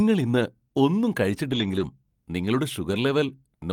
നിങ്ങൾ ഇന്ന് ഒന്നും കഴിച്ചിട്ടില്ലെങ്കിലും നിങ്ങളുടെ ഷുഗർ ലെവൽ